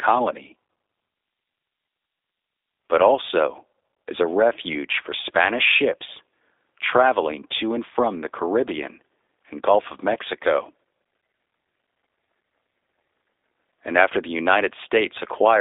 colony, but also as a refuge for Spanish ships traveling to and from the Caribbean and Gulf of Mexico. And after the United States acquired